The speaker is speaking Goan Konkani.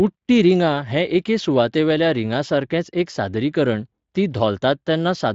उडटीं रिंगां हें एके सुवातेवेल्या रिंगांसारकेंच एक सादरीकरण, तीं धोलतात तेन्ना